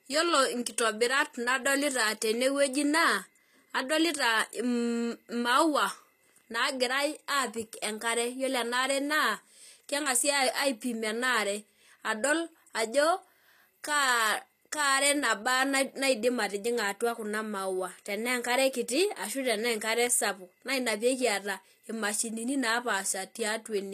Yiolo nkitobirat nadolita tenewueji naa adolita mmmh imaua nagirae apik enkare, yiolo eniare naa keng'asi aipim enaare adol ajo kaa kaa are nabaa naidim atijinga atua kuna maua tenaa enkare kiti ashu tenaa enkare sapuk naa inapekiata imashinini napaasha tiatua ene.